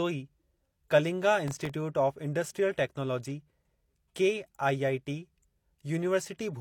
E Kalinga Institute of Industrial Technology (KIIT) university